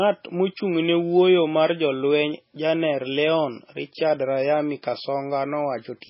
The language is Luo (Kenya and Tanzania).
Ng`at mochung` ne wuoyo mar jolweny jener Leon Richard RiyamiKasonga nowacho